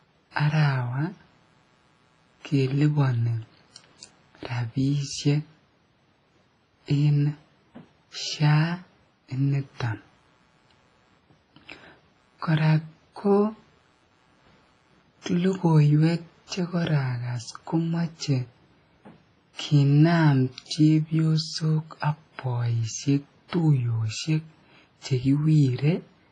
arawa keliboni rabishek en SHA initon. kora ko lokoiwek chekorakas komoche kinaam chebiosok ak boishek tuyoshek chekiwire